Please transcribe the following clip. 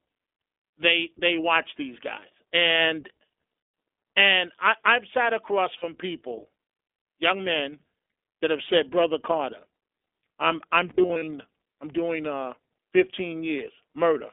they they watch these guys. And and I, I've sat across from people, young men, that have said, "Brother Carter, I'm I'm doing I'm doing uh 15 years murder.